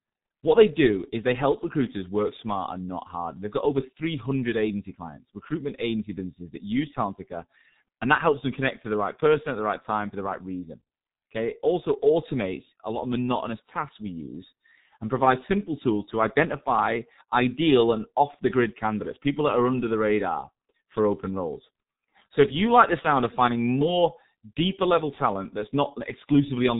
What they do is they help recruiters work smart and not hard. They've got over 300 agency clients, recruitment agency businesses that use Talent Ticker, and that helps them connect to the right person at the right time for the right reason. Okay. It also automates a lot of monotonous tasks we use and provides simple tools to identify ideal and off the grid candidates, people that are under the radar for open roles. So if you like the sound of finding more deeper level talent that's not exclusively on